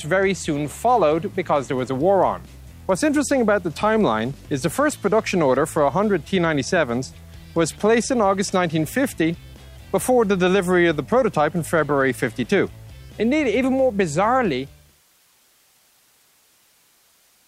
very soon followed because there was a war on. What's interesting about the timeline is the first production order for 100 T-97s was placed in August 1950 before the delivery of the prototype in February 52. Indeed, even more bizarrely, the contract was modified to 87